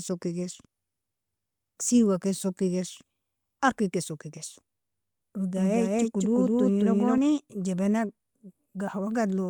sokikes, siwga ken sokikes, arki ken sokikes, wagaia eje kododtonji logoni jabang gahwag adlosa